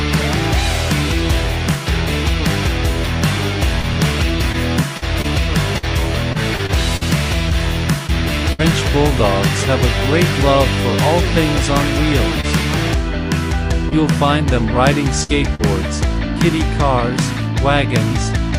French Bulldogs have a great love for all things on wheels. You'll find them riding skateboards, kitty cars, wagons,